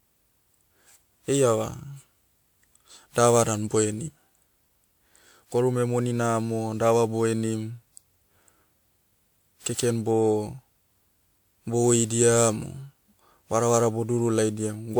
eiava, dava dan bohenim. Gwarume monina amo dava bohenim, keken bo- bohoidiam o, varavara boduru laidiam